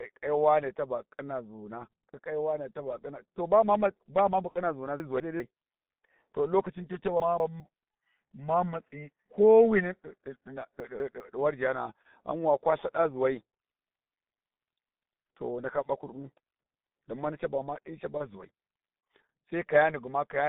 ƙiƙƙa wane ta ba khina zuna ƙiƙƙe ta ba ƙhina to ba ma bu ƙhina zuna sai dai zuwai. To lokacin te caba ma matsi kowine di warji yana'a ghan wa kwa lthaɗa zuwai to wu ndaka p'a kurdinu, don mani ca ba ma ɗi caba ʒuwai, sai kayani gma